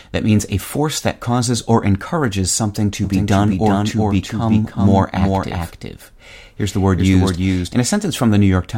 That means a force that causes or encourages something to be done or to become more active. Here's the word used in a sentence from the New York